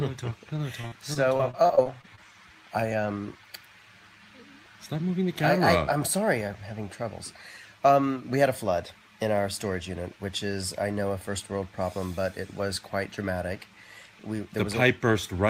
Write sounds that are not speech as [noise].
talk, [laughs] pillow talk. so, uh, uh oh, I um. Stop moving the camera. I, am sorry, I'm having troubles. Um, we had a flood in our storage unit, which is I know a first world problem, but it was quite dramatic. We the pipe a, burst right